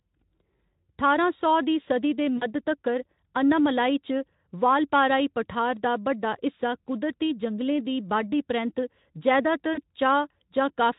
ठारां सौ दी सदी दे मद्ध तक्कर, अनामलाई च वालपाराई पठार दा बड्डा हिस्सा कुदरती जंगलें दी बाड्ढी परैंत्त जैदातर चाह्‌‌ जां कॉफी